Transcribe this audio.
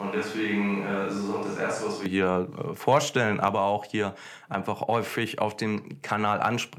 und deswegen äh, ist es auch das Erste, was wir hier äh, vorstellen, aber auch hier einfach häufig auf dem Kanal ansprechen,